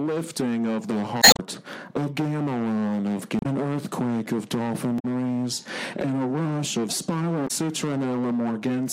lifting of the heart, a gamelan of an earthquake of dolphin memories, and a rush of spirulina citronella morgensis